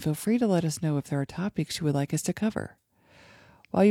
feel free to let us know if there are topics you would like us to cover. While you